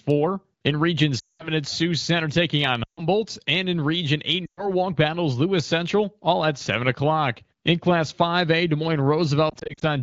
4. In Region it's Sioux Center taking on Humboldt. And in Region 8, Norwalk battles Lewis Central, all at 7 o'clock. In Class 5A, Des Moines Roosevelt takes on